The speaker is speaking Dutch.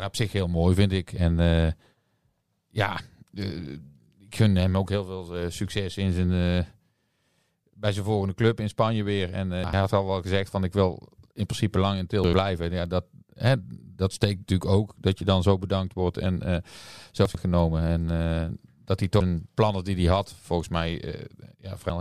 op zich heel mooi vind ik. En ja, ik gun hem ook heel veel succes in zijn bij zijn volgende club in Spanje weer. En eh, had al wel gezegd van ik wil in principe lang in Tilburg blijven. Ja, dat, hè, dat steekt natuurlijk ook dat je dan zo bedankt wordt en eh, zo wordt genomen. En eh, dat hij zijn plannen die hij had volgens mij ja, snel